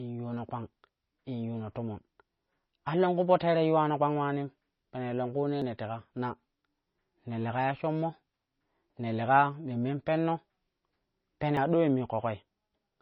in yuno kpang in yuno tomon. A longku po tere yuwano kpang ularim penei longkunee te tuka na ne leka ya shommo, ne leka memmen penno pene adoulemmii ƙoƙoi